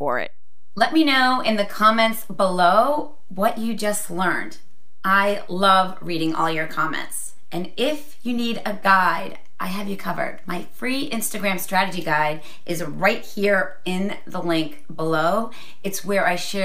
for it. Let me know in the comments below what you just learned. I love reading all your comments. And if you need a guide, I have you covered. My free Instagram strategy guide is right here in the link below. It's where I share